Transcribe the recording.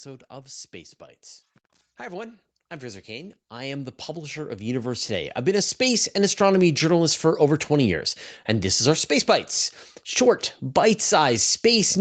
episode of Space Bites. Hi, everyone. I'm Fraser Cain. I am the publisher of Universe Today. I've been a space and astronomy journalist for over 20 years, and this is our Space Bites short, bite sized space